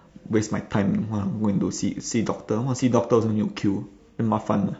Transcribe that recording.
waste my time !wah! go and to see see doctor want to see doctor also need to queue damn 麻烦 lah